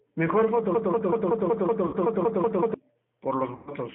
Mejor Fotografía: por Los votos.